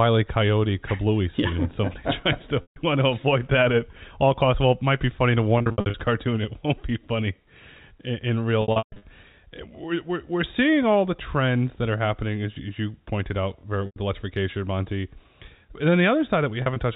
wily coyote kablooey scene yeah. when somebody tries to. want to avoid that at all costs. Well, it might be funny to Warner Brothers cartoon. It won't be funny in, in real life. We're, we're, we're, seeing all the trends that are happening, as, as you pointed out, with electrification, Monty. And then the other side that we haven't touched